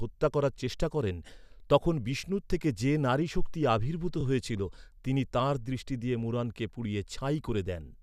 হত্যা করার চেষ্টা করেন, তখন বিষ্ণুর থেকে যে নারী শক্তি আবির্ভূত হয়েছিল, তিনি তাঁর দৃষ্টি দিয়ে মুরানকে পুড়িয়ে ছাই করে দেন।